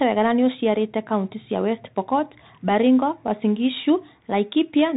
na nĩuciarite wega kauntĩ cia West Pokot, Baringo, Uasin Gishu, Laikipia